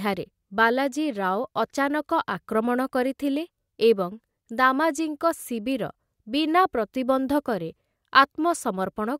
ବାଲାଜୀ ରାଓ ଅଚାନକ ଆକ୍ରମଣ କରିଥିଲେ ଏବଂ ଦାମାଜୀଙ୍କ ଶିବିର ବିନା ପ୍ରତିବନ୍ଧକରେ ଆତ୍ମସମର୍ପଣ